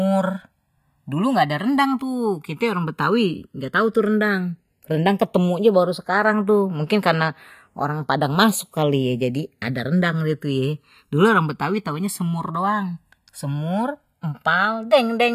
semur dulu enggak ada rendang tuh gitu orang betawi enggak tahu itu rendang rendang ketemunya baru sekarang tuh mungkin karena orang padang masuk kali ye, jadi ada rendang gitu ya dulu orang betawi tahunya semur doang semur empal deng deng